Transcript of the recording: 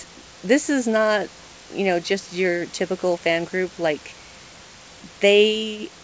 this is not, you know, just your typical fan group. Like, they